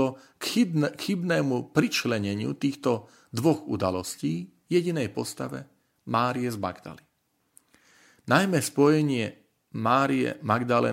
k chybnému pričleneniu týchto dvoch udalostí jedinej postave Márie z Magdaly. Najmä spojenie Márie Magdaleny